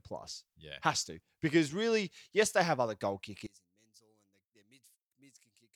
plus. Yeah, has to because really, yes, they have other goal kickers in Menzel and the, their mid mids can kick